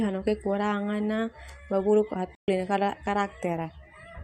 no kekurangan na babuluk hataholi ka-karakter.